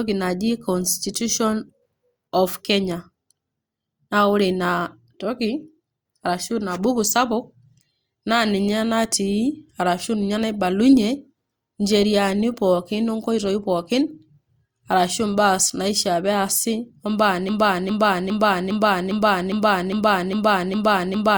naji constitution of Kenya. Naa ore ina toki ashu ina buku sapuk naa ninye natii arashu ninye naibalunyie ncheriaani pookin onkoitoi pookin arashu imbaa naishiaa peasi ,ombaa